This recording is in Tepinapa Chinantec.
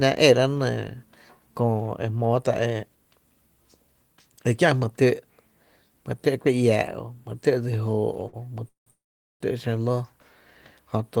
jná’ érá’ nɇɇ köö e jmóótá’ e kiä’ jmy tǿǿ’ jmy tǿ’ kuⱥ iaä’ o jmy tǿ’ dsi joo o jmy tǿ’ xǿǿ lóó, jö tu